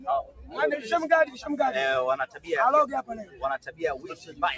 eh, wana tabia hapa leo, wana tabia wizi mbaya